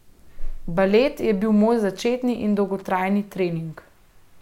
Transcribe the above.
Balet je bil moj začetni in dolgoletni trening.